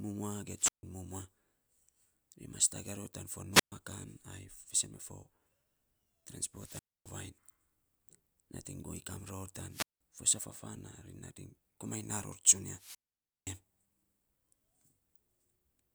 mumua ge tsoiny mumua ri mas tagaa ror tan fo numaa kan ai fiisen fo trenspot vainy ri nating go ikam ror tan fo saf a fo fan na nating komainy naa ro tsunia